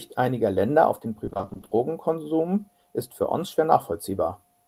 einiger Länder auf den privaten Drogenkonsum ist für uns schwer nachvollziehbar.